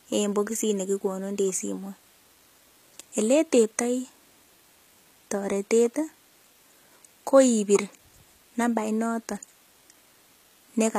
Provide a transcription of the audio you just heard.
en bogisit ab simoit. Ele iteptoi toretet koipir nambainoton ne